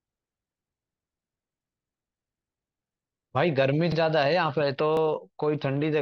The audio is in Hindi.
भाई गर्मी ज्यादा है यहाँ पे तो कोई ठंडी